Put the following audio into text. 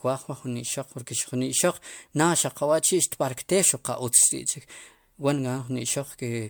jun ixoq kwaaj waa, jun ixoq naad xaq awa'chi' xtparkteel xuq qa utz chri'chi' wa ngaan jun ixoq ke